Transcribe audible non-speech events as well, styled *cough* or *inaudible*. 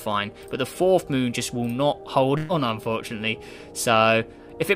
fine, but the fourth moon just will not *laughs* hold on, unfortunately. So if it